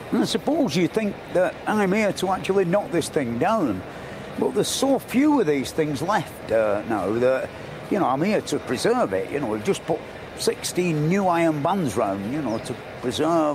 I suppose you think that I'm here to actually knock this thing down, but there's so few of these things left uh, now that, you know, I'm here to preserve it. You know, we've just put 16 new iron bands round, you know, to preserve